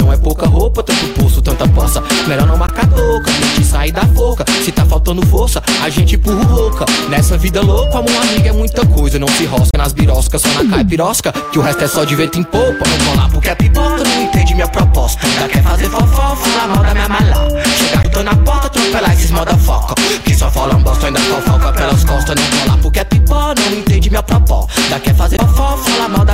é pouca roupa Tanto poço, tanta poça, melhor não marcar touca Gente, sai da forca, se tá faltando força A gente empurra louca. Nessa vida louca, amor amigo é muita coisa Não se rosca nas biroscas, só na caipirosca Que o resto é só de vento em popa Não lá. porque é pipoca, não entende minha proposta Ainda quer fazer fofofa na moda me amalar Chega chutando a like esses motherfucker Que só falam bosta, ainda fofoca pelas costas Não né? falar porque é pipa, não entende minha propó Da quer fazer fofó, fala mal da